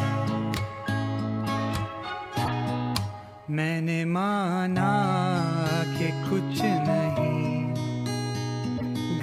मैंने माना के कुछ नहीं